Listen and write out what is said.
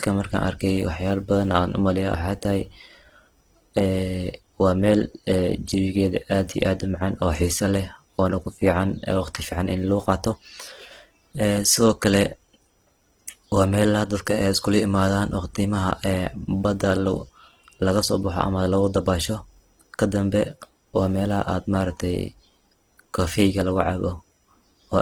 markan arkay waxyala badan ayan u maleyaa waxe tahay waa mel ee jawigeeda aad iyo aad u macaan oo xiisa leh oona ku fican waqti fican in lagu qaato ee sidokale waa melaha dadka iskugu imaadan waqtimaha ee bada lagasobaxa ama lagu dabasho kadambe waa melaha aad ma aragtay kafeyga lagu cabo oo